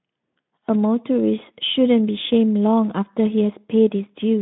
a motorist shouldn't be shamed long after he has paid his dues